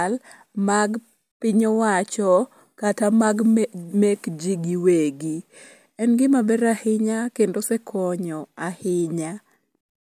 mag piny owacho kata mag ji giwegi. En gimaber ahinya kendo osekonyo ahinya.